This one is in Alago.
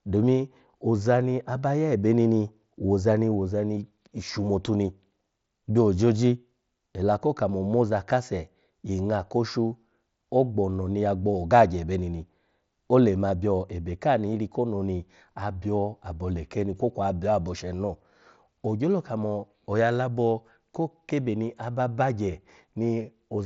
domin ozani aba ebeni ni wozani wazani shumotu ni byo ojoji ela ko kamo moza kase yi nga ko oshu, ogbo oni ya gbo ogo age ebeni m, olema bye ebe ka ni iri kono ni abyo abo leke kwo kwa aboshe no ogyolo kamo oya labo kebe ni aba bagye ni